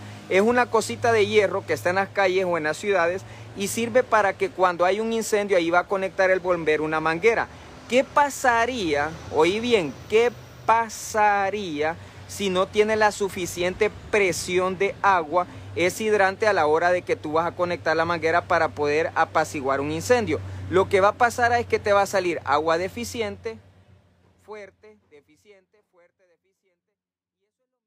es una cosita de hierro que está en las calles o en las ciudades y sirve para que cuando hay un incendio ahí va a conectar el bombero una manguera. ¿Qué pasaría, oí bien, qué pasaría si no tiene la suficiente presión de agua es hidrante a la hora de que tú vas a conectar la manguera para poder apaciguar un incendio. Lo que va a pasar es que te va a salir agua deficiente, fuerte, deficiente, fuerte, deficiente. Y eso es lo